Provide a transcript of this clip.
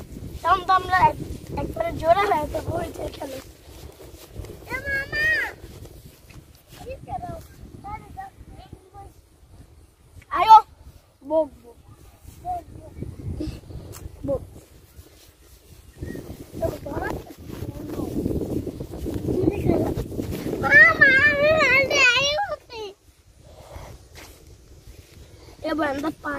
দম দম একবারে জোরে হয়ে তো হয়েছে Bob. Bob. এবার আমরা পাইপ